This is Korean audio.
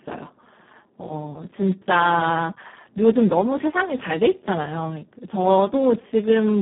있어요. 어, 진짜 요즘 너무 세상이 잘 돼 있잖아요. 그 저도 지금